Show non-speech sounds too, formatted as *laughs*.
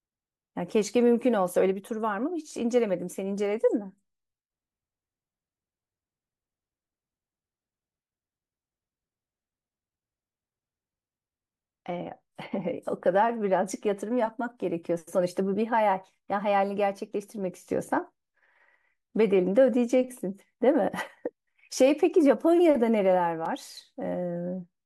Yani keşke mümkün olsa öyle bir tur var mı? Hiç incelemedim. Sen inceledin mi? Ee, *laughs* o kadar birazcık yatırım yapmak gerekiyor. Sonuçta bu bir hayal. Ya hayalini gerçekleştirmek istiyorsan bedelini de ödeyeceksin, değil mi? *laughs* Şey peki Japonya'da nereler var? Ee,